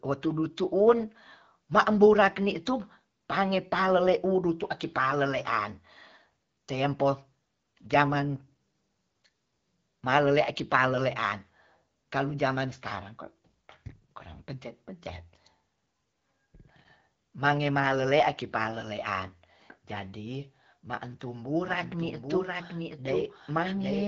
tudu tu un mabura ni tu pane palele udutu aki palelean tempo jaman malele ki palelean kalau jaman sekarang mangemalele kipalelean jadi maentu burat ni tu de mange